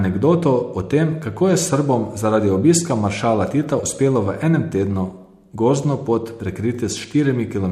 anekdoto o tem, kako je Srbom zaradi obiska maršala Tita uspelo v enem tednu gozdno pot prekriti s štirimi